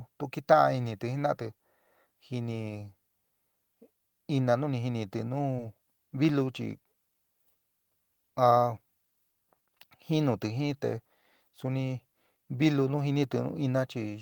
keta´an initi jinaatɨ ini, ina nu ni jiniti nuu vilu cni a jinuti jin te suni vilu nu jinitɨ nu ina chi